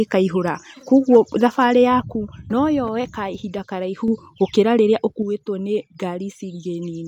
ĩngĩkaihũra, koguo thabarĩ yaku noyoye kahinda karaihu gũkĩra rĩrĩa ũkũĩtwo nĩ ngari ici ingĩ nini.